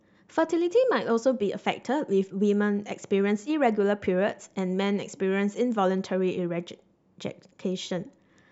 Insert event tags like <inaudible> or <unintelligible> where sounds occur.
fertility may also be affected if women experience irregular periods and men experience involuntary <unintelligible>